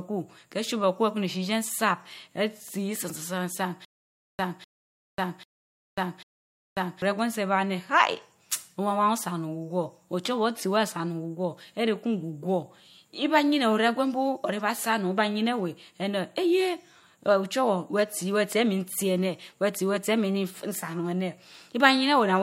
kun nesho bekwu, ekun rizii jien saro etsi iyii tsansan isan oreh gwen set be bah neh hai!owan weh osaonun gwa gwo ochowor otsi weh asan onun gwu gwo erekun gwugwo, ibayineh ovegwen bu ee basaom ibayine weh enehh eyeh! eeh ochowor weh tsi weh tsi emii nti eneh weh tsi weh tsi emi nsa onun eneh ibayineweh naa